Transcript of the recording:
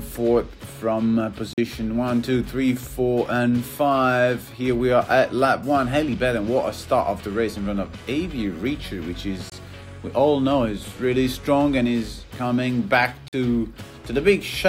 forth from uh, position one, two, three, four, and 5. Here we are at lap 1. Haley Batten, what a start of the race in front of Evie Richards, which is, we all know, is really strong and is coming back to to the big shape